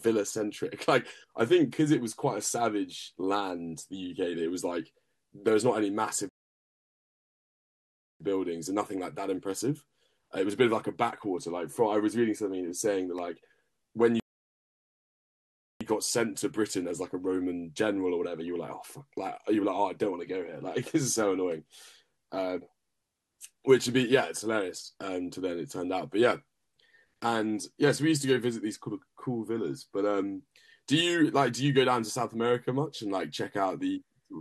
villa centric. Like I think because it was quite a savage land, the UK. That it was like there's not any massive buildings and nothing like that impressive. Uh, It was a bit of like a backwater. Like from, I was reading something that was saying that like when you got sent to Britain as like a Roman general or whatever, you were like, oh fuck, like you were like, oh, I don't want to go here. Like this is so annoying. Um, which would be yeah, it's hilarious. Um, to then it turned out, but yeah, And yeah, so we used to go visit these cool, cool villas. But um, do you like do you go down to South America much and like check out the sort